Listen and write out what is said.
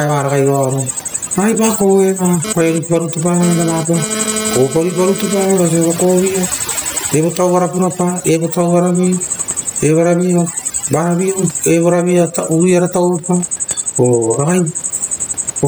eva ra varo. Ragai pa kovo eva oaia riipa rutu paraveira vapaa, vokovo pa rupa rutu paraveira oisio va vokovoia evo tauvaro purapa evara vii vora via evara via uriia ra tauvapa oo raga vo